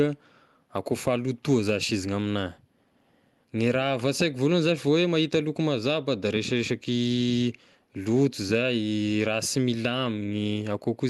akoa fahalotoa zashy izy ny amigna, ny raha avy an-saiko voalohany zashy vao hoe mahita loko mazabo aho da resaresaky loto zay, raha sy milaminy, akoa koa